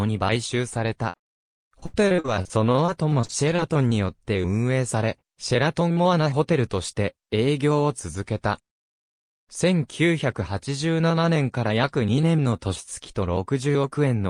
に買収された。ホテルはその後もシェラトンによって運営され、シェラトンモアナホテルとして営業を続けた。1987年から約2年の年月と60億円